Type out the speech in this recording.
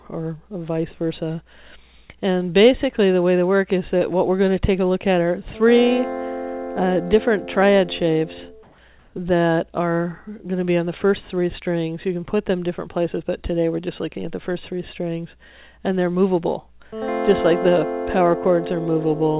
or vice versa. And basically, the way they work is that what we're going to take a look at are three uh, different triad shapes that are going to be on the first three strings. You can put them different places, but today we're just looking at the first three strings, and they're movable, just like the power chords are movable.